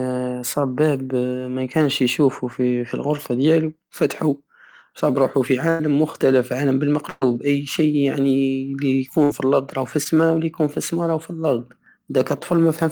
صاب باب مكانش يشوفو في- فالغرفة ديالو فتحو صاب روحو في عالم مختلف عالم بالمقلوب أي شيء يعني لي يكون فالارض راه فالسما والي يكون في السما راه فالارض داك الطفل مافهم